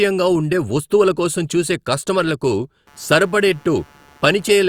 ఉండే వస్తువుల కోసం చూసే కస్టమర్లకు సరిపడేట్టు పనిచేయలేని